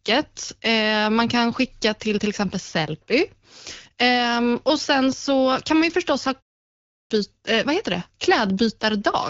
Blocket. Man kan skicka till till exempel Sellpy. Ehm, och sen så kan man ju förstås ha klädbyt, vad heter det? klädbytardag.